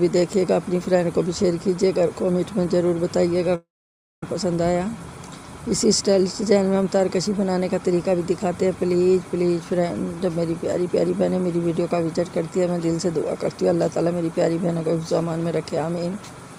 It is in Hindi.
भी देखिएगा अपनी फ्रेंड को भी शेयर कीजिएगा कमेंट में ज़रूर बताइएगा पसंद आया इसी स्टाइल डिज़ाइन में हम तारकशी बनाने का तरीका भी दिखाते हैं प्लीज़ प्लीज़ फ्रेंड जब मेरी प्यारी प्यारी बहनें मेरी वीडियो का विजिट करती है मैं दिल से दुआ करती हूँ अल्लाह ताला मेरी प्यारी बहनों को सामान में रखे आमीन